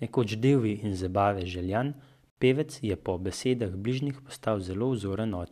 nekoč divji in zabave željan pevec, je po besedah bližnjih postal zelo vzoren